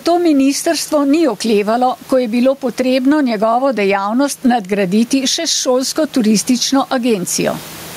Zato ministrstvo ni oklevalo, ko je bilo potrebno njegovo dejavnost nadgraditi še s šolsko turistično agencijo.